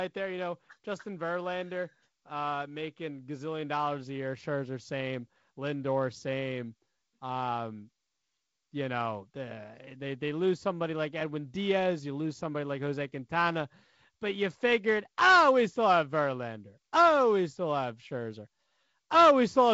right there. You know, Justin Verlander uh, making gazillion dollars a year. Scherzer same. Lindor same. Um, you know, they they lose somebody like Edwin Diaz. You lose somebody like Jose Quintana. But you figured, oh, we still have Verlander. Oh, we still have Scherzer. Oh, we still